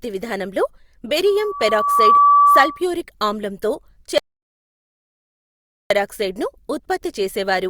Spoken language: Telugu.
విధానంలో బేరియం పెరాక్సైడ్ సల్ఫ్యూరిక్ ఆమ్లంతో పెరాక్సైడును ఉత్పత్తి చేసేవారు.